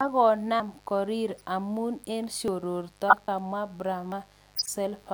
Akonam korir amun eng siororto,"kamwa Prama Selvam.